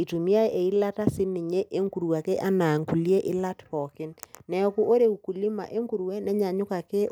itumiai eilata sininye enkurue anaa nkulie ilaa pookin, neaku ore ukilima enkurue nenyanyuk ake